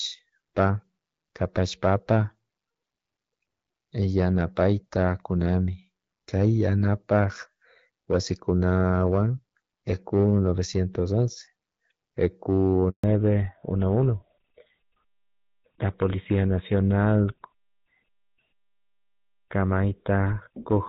pa kapapashpa yanapay kunami kay yanapka wasikuna wan ECU novecientos once ECU nueve uno uno, la policia nacional kamayta kuk